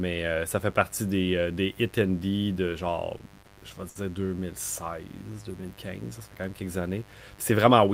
mais euh, ça fait partie des, euh, des hit d' de genre, je vais dire 2016, 2015. Ça fait quand même quelques années. C'est vraiment